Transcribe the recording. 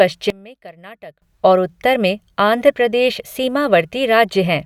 पश्चिम में कर्नाटक और उत्तर में आंध्र प्रदेश सीमावर्ती राज्य हैं।